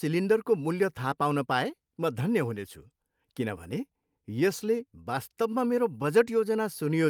सिलिन्डरको मूल्य थाहा पाउन पाए म धन्य हुनेछु किनभने यसले वास्तवमा मेरो बजट योजना सुनियोजित